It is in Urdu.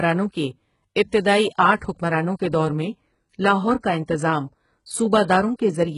حکمرانوں کے ابتدئی آٹھ حکمرانوں کے دور میں لاہور کا انتظام صوبہ داروں کے ذریعہ